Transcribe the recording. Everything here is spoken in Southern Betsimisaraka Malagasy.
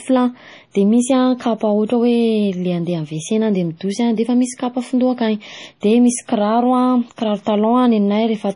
de misy kapa ohatra hoe le andeha amin'ny wc na andeha amin'ny douche defa misy kapa findao akany, de misy kiraro, kiraro talon nenahy rehefa